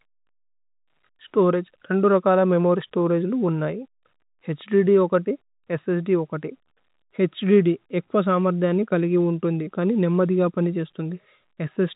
Storage, ഹുന്ദുരകല memory storage ലു ഉന്ന ഹി। ഹ്ദ്ദ് ഓ കതി, സ്സ്ദ് ഓ കതി। ഹ്ദ്ദ് ഏക്വ സമര്ധ ഹി കലയികുന്ദി, കനി നേമ്മധി ഗ പനിഛേശ്ഥുന്ദി। സ്സ്ദ്